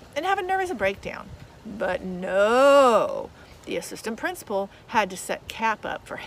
and have a nervous breakdown. But no, the assistant principal had to set Cap up for